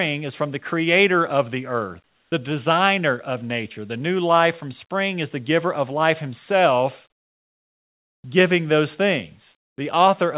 is from the creator of the earth, the designer of nature. The new life from spring is the giver of life himself giving those things. The author